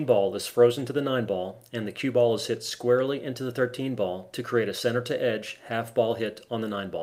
ball is frozen to the 9 ball, and the cue ball is hit squarely into the 13 ball to create a center-to-edge half-ball hit on the 9